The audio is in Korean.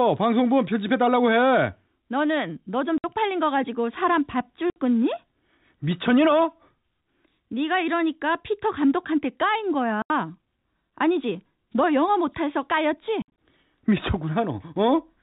방송부원 편집해달라고 해. 너는 너 좀 쪽팔린 거 가지고 사람 밥줄 끊니? 미쳤니 너? 네가 이러니까 피터 감독한테 까인 거야. 아니지, 너 영어 못해서 까였지? 미쳤구나 너, 어?